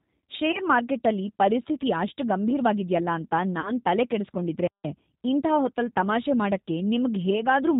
share ಮಾರ್ಕೆಟ್ಟಲ್ಲಿ ಪರಿಸ್ಥಿತಿ ಅಷ್ಟ್‌ ಗಂಭೀರ್ವಾಗಿದ್ಯಲ್ಲ ಅಂತ ತಲೆಕೆಡುಸ್ಕೊಂಡಿದ್ರೆ ಇಂಥ ಹೊತ್ತಲ್ಲ್‌ ತಮಾಷೆ ಮಾಡಕ್ಕೆ ನಿಮ್ಗ್‌ ಹೇಗಾದ್ರೂ